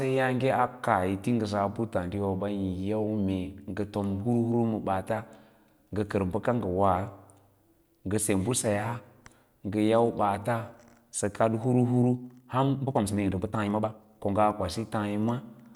matsayiyaàge a kaah ri yi ti ngəsə a puttaâdiwa ɓa yin yau mee nga tom bəue hur ma ɓaats nga kar bal-ka ngə wa ngəse mbəse yaa nga yai baats nga kad havu hiwu hamba pamsa mee nda bə thanyama ba ko ngaa kwasi taayama